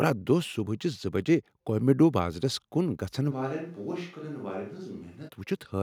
پرٛیتھ دۄہ صبحٲچہ زٕ بجہ کویمبیڈو بازرس کن گژھن والین پوش کٕنن والین ہنٛز محنت وٕچھتھ